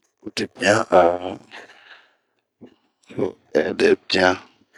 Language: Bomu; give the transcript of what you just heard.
Uti pian a ho ɛɛdɛ pian...